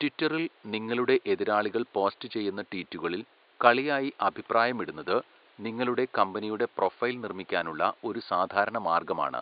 ട്വിറ്ററിൽ, നിങ്ങളുടെ എതിരാളികൾ പോസ്റ്റ് ചെയ്യുന്ന ട്വീറ്റുകളിൽ കളിയായി അഭിപ്രായമിടുന്നത്, നിങ്ങളുടെ കമ്പനിയുടെ പ്രൊഫൈൽ നിർമ്മിക്കാനുള്ള ഒരു സാധാരണ മാർഗമാണ്.